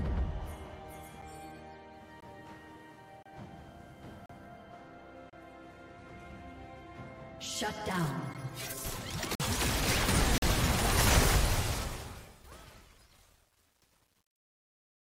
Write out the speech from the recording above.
Shut down.